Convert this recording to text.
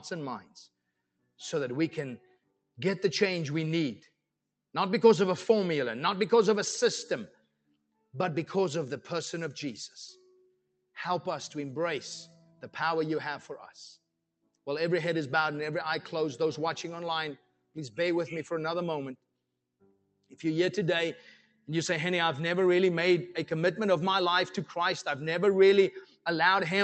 and minds so that we can get the change we need. Not because of a formula, not because of a system but because of the person of Jesus. Help us to embrace the power you have for us. While every head is bowed and every eye closed, those watching online, please bear with me for another moment. If you're here today and you say, Hennie, I've never really made a commitment of my life to Christ, I've never really allowed Him